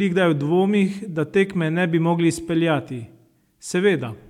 kdaj v dvomih, da tekme ne bi mogli izpeljati: 'Seveda.